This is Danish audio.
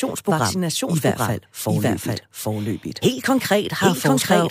vaccinationsprogram, i hvert fald forløbigt. Helt konkret